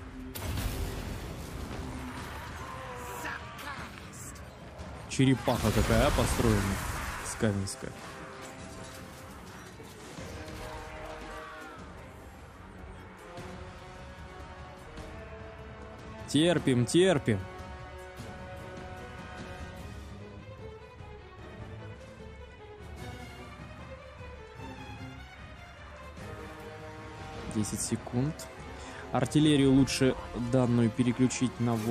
черепаха какая построена. Скавинская. Терпим, терпим. Десять секунд. Артиллерию лучше данную переключить на вот